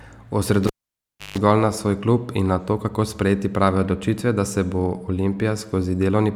Osredotočen zgolj na svoj klub in na to, kako sprejeti prave odločitve, da se bo Olimpija skozi delovni